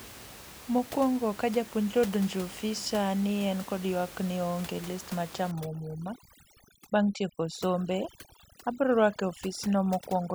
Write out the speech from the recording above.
Mokuongo ka japuonjre odonjo e ofisa ni en kod ywak ni oonge list mae chamo muma bang' tieko sombe, abiro rwake e ofis no mokuongo